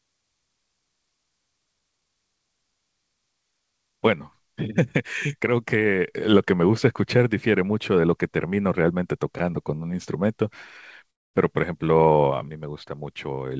Bueno, creo que lo que me gusta escuchar difiere mucho de lo que termino realmente tocando con un instrumento. Pero, por ejemplo, a mí me gusta mucho el